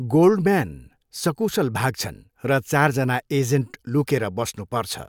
Goldman सकुशल भाग्छन्, र चारजना एजेन्ट लुकेर बस्नु पर्छ।